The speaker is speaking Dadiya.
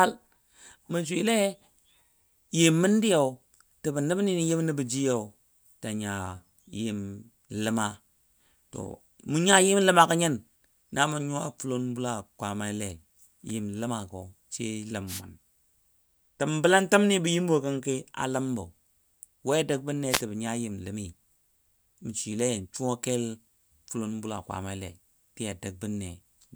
mə swɨLe Yɨm məndɨyo, təbə nəbnɨ nə yəm nəbə jiyo, tanya. Yam Ləma monya Yɨm Lama gə nyɨn? namu nyuwa FuLon Bula kwaamaiLei, Yam Ləma go Ləmmon Təm BəLəntəmnɨ bə yamwo Kəng kɨɨ, a Lambo, we dəg bənne tə bə nya FoLon BuLa kwaamaiLe, Yan suwa keL FuLon Bula kwaamaiLe, tə ya dəg bənne bə